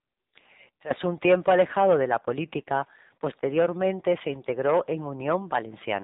Tras un tiempo alejado de la política, posteriormente se integró en Unión Valenciana.